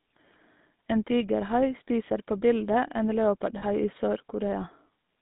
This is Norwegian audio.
En tigerhai spiser på bildet en leopardhai i Sør-Korea.